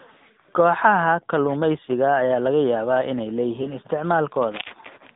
Kooxaha kalluumeysiga ayaa laga yaabaa inay leeyihiin isticmaalkooda.